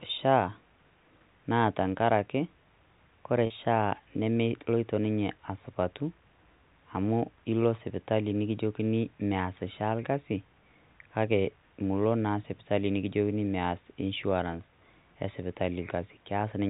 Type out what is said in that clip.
ESHA naa tengaraki ore. SOCIAL HEALTH AUTHORITY nemeloito ninye asupatu amu ilo sipitali nikijokini meas SHA orkasi kake Milo naa sipitali nikijokini meas enisuarance esipitali orkasi keas ninye